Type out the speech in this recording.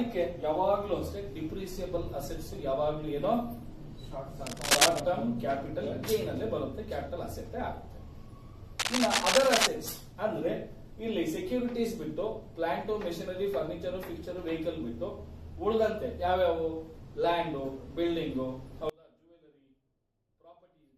ಅದಕ್ಕೆ ಯಾವಾಗ್ಲೂ ಅಷ್ಟೇ ಡಿಪ್ರಿಸಿಯಬಲ್ ಅಸೆಟ್ಸ್ ಯಾವಾಗ್ಲೂ ಏನೋ ಶಾರ್ಟ್ ಟರ್ಮ್ ಕ್ಯಾಪಿಟಲ್ ಗೇನ್ ಅಲ್ಲೇ ಬರುತ್ತೆ ಕ್ಯಾಪಿಟಲ್ ಅಸೆಟ್ ಆಗುತ್ತೆ ಇನ್ನ ಅದರ್ ಅಸೆಟ್ಸ್ ಅಂದ್ರೆ ಇಲ್ಲಿ ಸೆಕ್ಯೂರಿಟೀಸ್ ಬಿಟ್ಟು plant machinery furniture fixture vehicle ಬಿಟ್ಟು ಉಳಿದಂತೆ ಯಾವ್ಯಾವ ಲ್ಯಾಂಡು ಬಿಲ್ಡಿಂಗು ಹೌದಾ